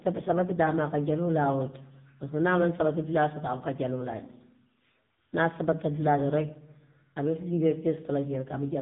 sabati daamiŋ a ka jaloo laa wo le to, parisek niŋ a maŋ sabati dulaa soto a buka jaloo laa jee. Niŋasabati dulaa to rek a be liberite soto laa a be